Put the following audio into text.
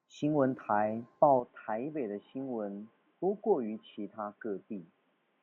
新聞台報台北的新聞多過於其他各地